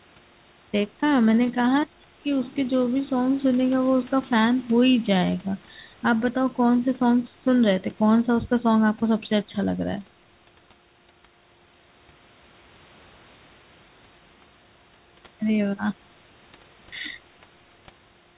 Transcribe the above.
देखा मैंने कहा कि उसके जो भी सॉन्ग सुनेगा वो उसका फैन हो ही जाएगा आप बताओ कौन से सॉन्ग सुन रहे थे कौन सा उसका सॉन्ग आपको सबसे अच्छा लग रहा है अरे वाह